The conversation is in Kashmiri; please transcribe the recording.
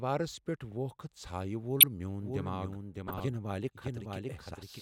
دیوارس پیٹھ ووکھٕ ژھایہ وول میون دماغ ینہٕ والہِ خطرٕ كہِ احساسہٕ